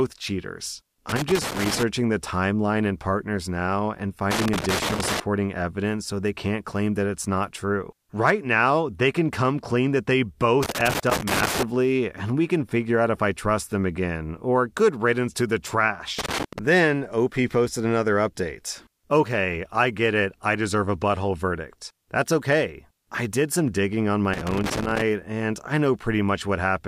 cheaters. I'm just researching the timeline and partners now and finding additional supporting evidence so they can't claim that it's not true. Right now, they can come clean that they both effed up massively, and we can figure out if I trust them again, or good riddance to the trash. Then OP posted another update. Okay, I get it. I deserve a butthole verdict. That's okay. I did some digging on my own tonight, and I know pretty much what happened